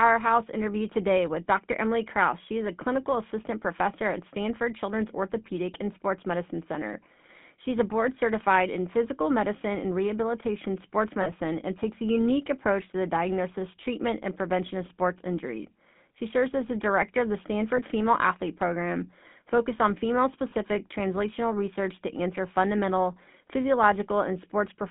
powerhouse interview today with Dr. Emily Kraus. She is a clinical assistant professor at Stanford Children's Orthopedic and Sports Medicine Center. She's a board certified in physical medicine and rehabilitation sports medicine and takes a unique approach to the diagnosis, treatment, and prevention of sports injuries. She serves as the director of the Stanford Female Athlete Program, focused on female specific translational research to answer fundamental physiological and sports